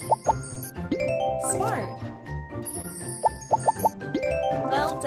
Smart. Well